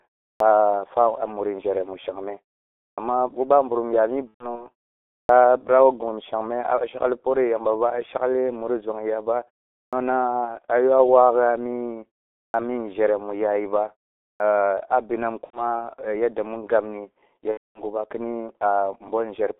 ka la a muri nzhere mu shang me amma bo bamburum ya mi bono ka bira wo gimu shagme a shagli pora yamba, a shagh muri zoghiya ba nongna, a yoa waa gha ni a mi nghera mi yayi ba, a a binam kuma yadda mur ngabni ya hunguba kini nbol nzhar